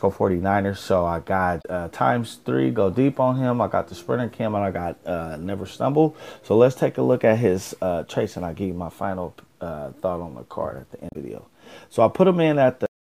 49ers. So I got uh, times three, go deep on him. I got the sprinter cam, and I got uh, never stumble. So let's take a look at his uh, traits, and I'll give you my final uh, thought on the card at the end video. So I put him in at the,